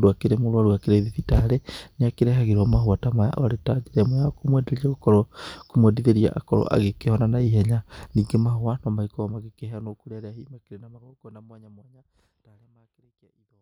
akĩrĩ mũrwaru akĩrĩ thibitarĩ, nĩ akĩrehagĩrwo mahũa ta maya arĩ a njĩra ĩmwe ya kũmwendithĩria akorwo agĩkĩhona na ihenya, ningĩ mahũa no magĩkoragwo magĩkĩheanwo kũrĩ arĩa hihi makĩrĩ na magongona mwanya mwanya, ta arĩa makĩrĩkia